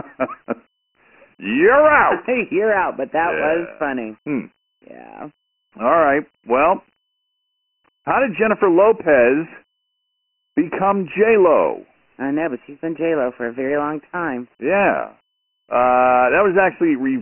You're out. You're out, but that yeah. was funny. Hmm. Yeah. All right. Well, how did Jennifer Lopez become J Lo? I know, but she's been J Lo for a very long time. Yeah. Uh, that was actually